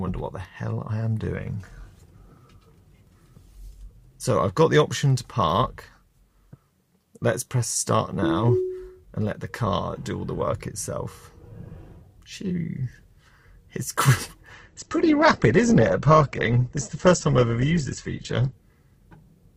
wonder what the hell I am doing. So I've got the option to park. Let's press start now and let the car do all the work itself. Shoo. It's, it's pretty rapid, isn't it, at parking? This is the first time I've ever used this feature.